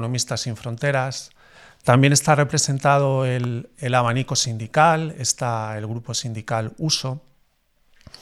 Economistas sin Fronteras. También está representado el, el, abanico sindical, está el grupo sindical Uso.